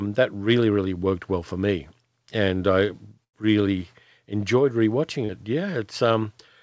that really, really worked well for me. And I really enjoyed rewatching it. Yeah, it's um,